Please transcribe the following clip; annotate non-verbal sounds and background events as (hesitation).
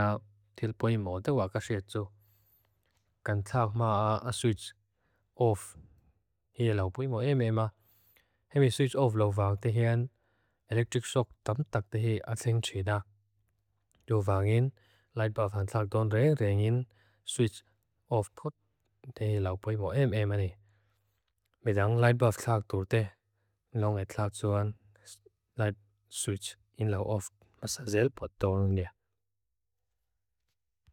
tilpui mo tewa katsietu. (hesitation) Kansak maa switch off hii laupui mo emema. (hesitation) Hemi switch off lovang tehien elektrik sok tam tak tehie atsing chida. (hesitation) Lovangin lightbulb katsak tunre rengin switch off put tehie laupui mo emema ni. Medang lightbulb katsak turte long e katsuan (hesitation) light (hesitation) switch in law off masazel put torun dia. (hesitation)